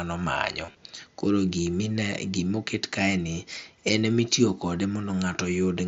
manomanyo. Koro gimine gimoket kaeni, enemitiyo kode mondo ng'ato oyud